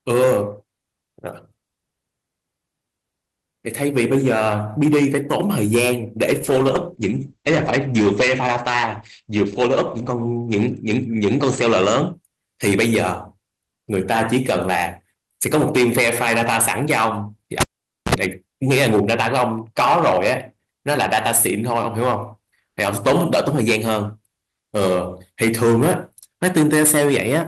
ừ Rồi. thì thay vì bây giờ BD phải tốn thời gian để follow up những ấy là phải vừa verify data vừa follow up những con những những những con seller lớn thì bây giờ người ta chỉ cần là sẽ có một team verify data sẵn cho ông thì ông nghĩa là nguồn data của ông có rồi á nó là data xịn thôi ông hiểu không thì ông tốn đỡ tốn thời gian hơn ờ thì thường á mấy team telesale sale vậy á